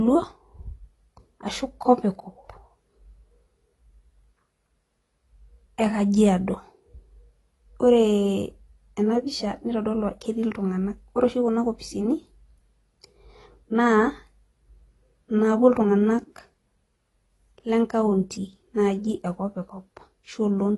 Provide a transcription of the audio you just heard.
ashy kopikop e kajiado. ore ena pisha naitodolu ketii iltunganak. ore oshi Kuna kopisini naa inaapuo iltunganak le nkaunti, naaji ekopikop ashu